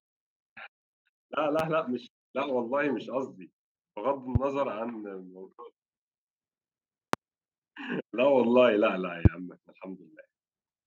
لا لا لا مش لا والله مش قصدي بغض النظر عن الموضوع لا والله لا لا يا عم احنا الحمد لله